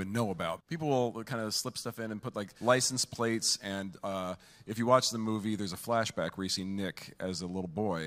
even know about. People will kind of slip stuff in and put like license plates. And uh, if you watch the movie, there's a flashback where you see Nick as a little boy,